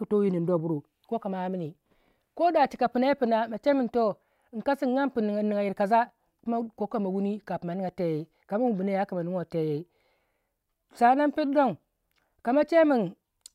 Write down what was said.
towi nigduwei buru koku ma amni koda chika pina yi pina kamo che kin toh yikasi yi an niga yiri kasa koku ma wuni kafin ma niga teyai kama wun bune yakuma tiwai ma nigya teyai sanan perdon kama chekin